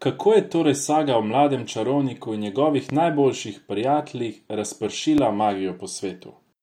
Kako je torej saga o mladem čarovniku in njegovih najboljših prijateljih razpršila magijo po svetu?